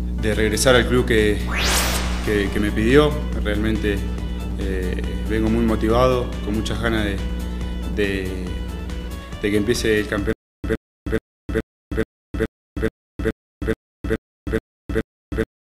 regresar al club que, me pidió. Realmente eh, vengo muy motivado, con mucha ganas de de que empiece el campeonato,